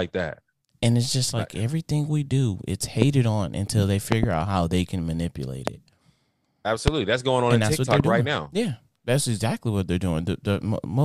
like that. And it's just like, everything we do, it's hated on until they figure out how they can manipulate it. Absolutely, that's going on and in TikTok right now. Yeah, that's exactly what they're doing. The, the most